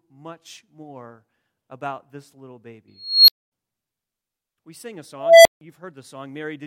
much more about this little baby. We sing a song, you've heard the song, Mary, did